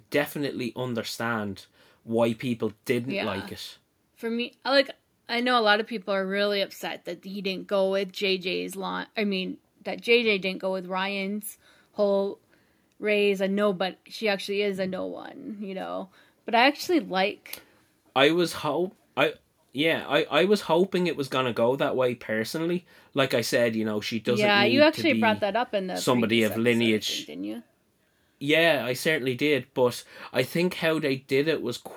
definitely understand why people didn't yeah. like it. For me, like I know a lot of people are really upset that he didn't go with JJ's line. I mean, that JJ didn't go with Rian's whole raise a no, but she actually is a no one. You know, but I actually like. I was hope I yeah, I, I was hoping it was gonna go that way personally. Like I said, you know, she doesn't. Yeah, you actually brought that up in the somebody of lineage, didn't you? Yeah, I certainly did, but I think how they did it was